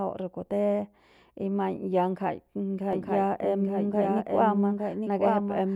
re kute y maiñ ya ngjai, ngjai ya em em ni k'ua ma nakejem em